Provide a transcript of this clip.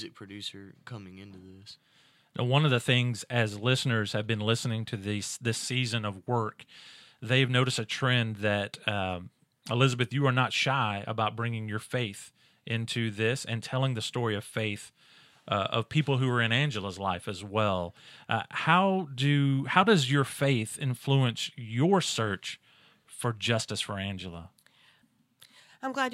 producer coming into this. Now, one of the things as listeners have been listening to this this season of work, they've noticed a trend that um, Elizabeth, you are not shy about bringing your faith into this and telling the story of faith uh, of people who are in Angela's life as well. Uh, how do how does your faith influence your search for justice for Angela? I'm glad